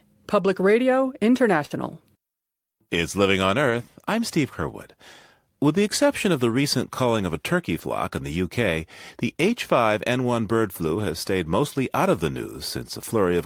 Public Radio International. It's Living on Earth. I'm Steve Curwood. With the exception of the recent culling of a turkey flock in the UK, the H5N1 bird flu has stayed mostly out of the news since a flurry of